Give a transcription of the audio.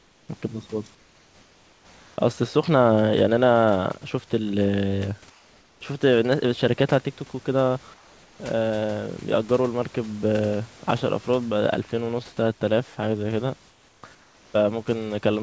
ممكن نظبط اصل السخنة يعني انا شفت ال شفت الناس- الشركات على تيك توك وكده آه، بيأجروا المركب آه، عشر أفراد بألفين ونص تلات آلاف حاجة زي كده فممكن نكلم